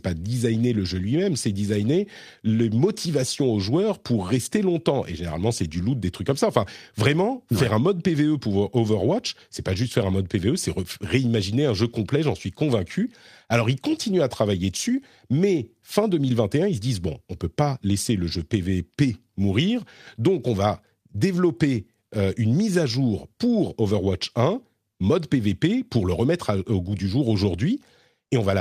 pas designer le jeu lui-même, c'est designer les motivations aux joueurs pour rester longtemps. Et généralement, c'est du loot, des trucs comme ça. Enfin, vraiment, faire un mode PVE pour Overwatch, c'est pas juste faire un mode PVE, c'est réimaginer un jeu complet, j'en suis convaincu. Alors, ils continuent à travailler dessus, mais fin 2021, ils se disent bon, on peut pas laisser le jeu PVP e mourir, donc on va développer euh, une mise à jour pour Overwatch 1, mode PVP, pour le remettre au goût du jour aujourd'hui. Et on va